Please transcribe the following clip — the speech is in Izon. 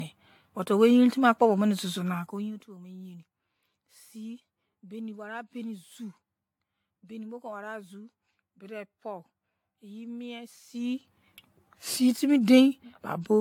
nei weigerin tumi akpo me omini zuza nai wei eyein ofun bo wo legerin sii, bent klavau beni zu beni bo kpo warav zu bedei pou jaimine sic, sil timi dein ba bo